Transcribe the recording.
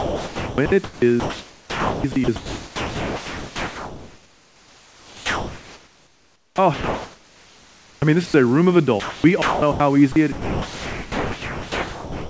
And when it is, how easy is it to think God has turned his back on me? So easy. Oh, how. I mean, this is a room of adults. We all know how easy it is to think God has turned his back on me, but